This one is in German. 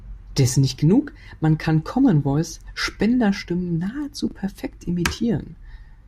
Dessen nicht genug: Man kann Common Voice Spenderstimmen nahezu perfekt imitieren.